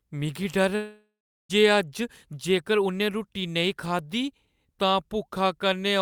मिगी डर जे अज्ज जेकर उʼन्नै रुट्टी नेईं खाद्धी तां भुक्खा कन्नै